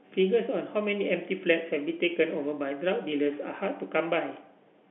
figures on how many empty flats have been taken over by drug dealers are hard to come by